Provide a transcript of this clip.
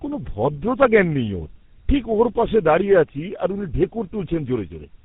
কোন ভদ্রতা জ্ঞান নেই ওঁর। ঠিক ওঁর পাশে দাঁড়িয়ে আছি আর উনি ঢেঁকুর তুলছেন জোরে জোরে।